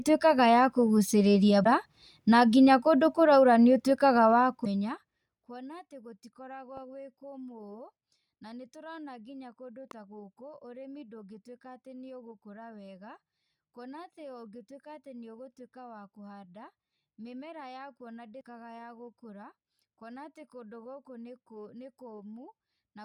tuĩkaga ya kũgucĩrĩria mbura, na nginya kũndũ kũraura nĩ ũtuĩkaga wa kũmenya, kwona atĩ gũtikoragwo gwĩkũmũ ũũ, na nĩ tũrona kũndũ ta gũkũ ũrĩmi ndũngĩtuĩka atĩ nĩ ũgũkũra wega kwona atĩ ũngĩtuĩka atĩ nĩ ũgũtuĩka atĩ wa kũhanda, mĩmera yaku ona ndĩkanaya gũkũra kwona atĩ kũndũ gũkũ nĩ kũmũ na